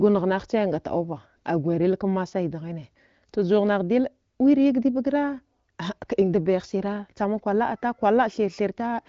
zgugh ghaghche ngat auva aguwairilka masai dghine juwaghnagh dile wiryagdaiba gra, aka ngda bayaghsira chamakwarlaəa ta kwarlaə thirthita